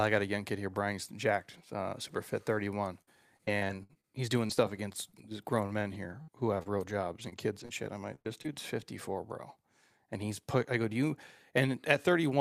I got a young kid here, Brian's jacked, uh, super fit, 31. And he's doing stuff against grown men here who have real jobs and kids and shit. I'm like, this dude's 54, bro. And he's put, I go, do you, and at 31,